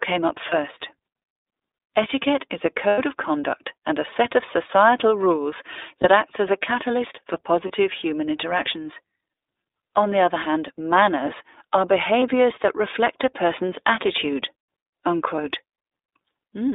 came up first. Etiquette is a code of conduct and a set of societal rules that acts as a catalyst for positive human interactions. On the other hand, manners are behaviours that reflect a person's attitude. Mm.